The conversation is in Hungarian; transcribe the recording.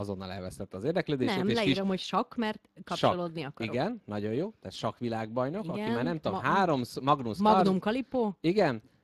azonnal elvesztette az érdeklődését. Nem, és leírom, kis... hogy sak, mert kapcsolódni sok. akarok. Igen, nagyon jó. Tehát sak világbajnok, igen, aki már nem tudom, ma- három, Magnus Magnum Carl... Kalipó. Igen,